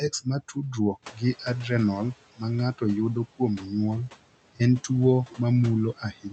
X ma tudruok gi adrenal ma ng’ato yudo kuom nyuol en tuwo ma mulo ahinya